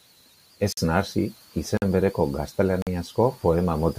Ez nahasi izen bereko gaztelaniazko poema